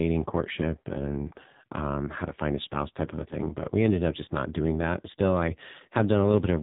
dating, courtship, and um, how to find a spouse type of a thing. But we ended up just not doing that. Still, I have done a little bit of